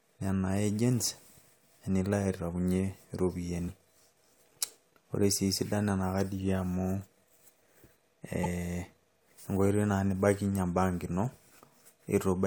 nena agents enilo aitaunyie iropiyiani ore sii esidano e nena kadii amu ee enkoitoi naa nibaikinyie embank ino itu